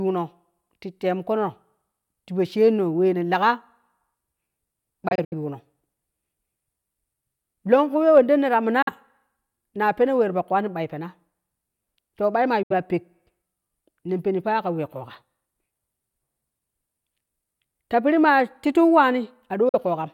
yuuno ti temokono tipo sheeno wee na lagaa ɓai ti yuuno longku ye wende neta mina na peno wee tipo koonanim ɓai penas to ɓai maa yuuwa pek, nen penii pa kawee kooka, ta piri maa titiu waan adoo kookam